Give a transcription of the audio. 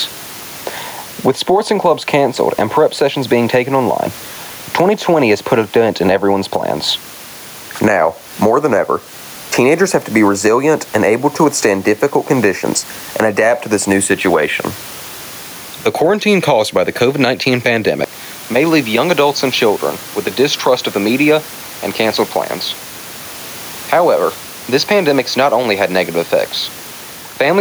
With sports and clubs canceled and prep sessions being taken online, 2020 has put a dent in everyone's plans. Now, more than ever, teenagers have to be resilient and able to withstand difficult conditions and adapt to this new situation. The quarantine caused by the COVID 19 pandemic may leave young adults and children with a distrust of the media and canceled plans. However, this pandemic's not only had negative effects, families